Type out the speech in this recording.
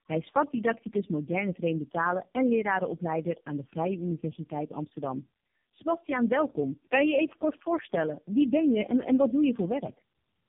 Hij is vakdidacticus moderne vreemde talen en lerarenopleider aan de Vrije Universiteit Amsterdam. Sebastiaan, welkom. Kan je je even kort voorstellen? Wie ben je en wat doe je voor werk?